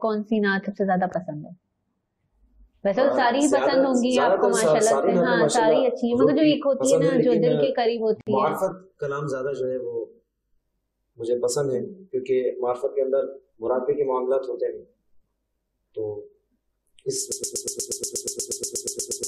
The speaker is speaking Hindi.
कौन सी नात सबसे ज्यादा पसंद है वैसे तो सारी पसंद होंगी आपको माशाल्लाह से हाँ सारी अच्छी है मगर जो एक होती है ना जो दिल के करीब होती है कलाम ज्यादा जो है वो मुझे पसंद है क्योंकि मार्फत के अंदर मुराबे के मामला होते हैं तो इस